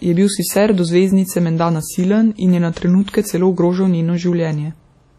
je bil sicer do zvezdnice menda nasilen in je na trenutke celo ogrožal njeno življenje.